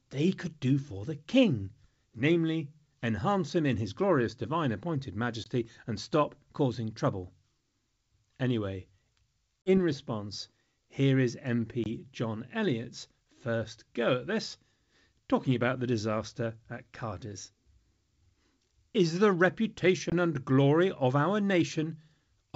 they could do for the King, namely, enhance him in his glorious divine appointed majesty and stop causing trouble. Anyway, in response, here is MP John Eliot's first go at this talking about the disaster at Cadiz. Is the reputation and glory of our nation